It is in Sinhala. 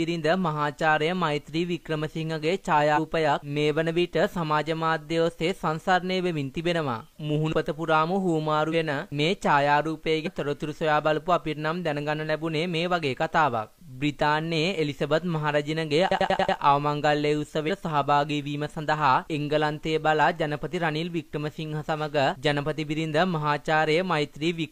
බිරිඳ මහාචාර්ය මෛත්‍රී වික්‍රමසිංහගේ ඡායාරූපයක් මේ වන විට සමාජ මාධ්‍ය ඔස්සේ සංසරණය වෙමින් තිබෙනවා. මුහුණුපත පුරාම හුවමාරු වෙන මේ ඡායාරූපය තොරතුරු සොයා බලපු අපිට නම් දැනගන්න ලැබුණේ මේ වගේ කතාවක්. බ්‍රිතාන්‍යයේ එලිසබත් මහරජනගේ අවමංගල්ලේ උත්සවයට සහභාගීවීම සඳහා එංගලන්තයේ බලා ජනපති රනිල් වික්‍රමසිංහ සමඟ ජනපති බිරිඳ මහාචාර්ය මෛත්‍රී